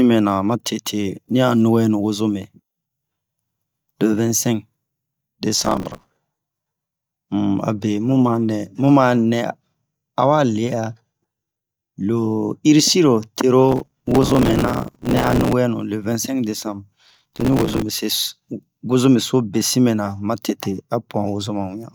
mɛna matete ni a nuwɛnu wozome le vɛn-sɛnk desanbre mu a be mu ma nɛ mu ma nɛ a wa le'a lo irisiro tero wozomena nɛ a nuwɛnu le vɛn-sɛnk desanbre to ni wozome seso wozome so besin mɛna matete a po an wozome wiyan